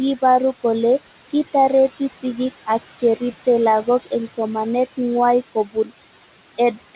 kiiparu kole kitareti sigik ak cheripsei lakok eng' somanet ng'wai kopun EdTech